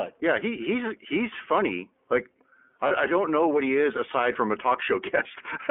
yeah, he he's he's funny. Like I, I don't know what he is aside from a talk show guest,